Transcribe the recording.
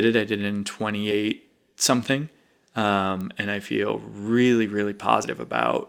it. I did it in 28 something. Um, and I feel really, really positive about